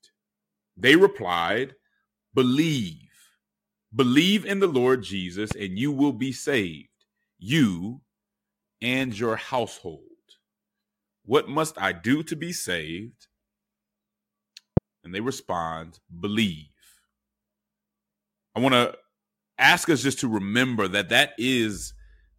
They replied, Believe. Believe in the Lord Jesus, and you will be saved, you and your household. What must I do to be saved? And they respond, Believe. I want to ask us just to remember that that is